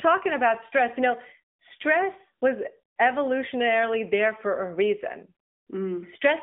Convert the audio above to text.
talking about stress, you know, stress was evolutionarily there for a reason. Mm. Stress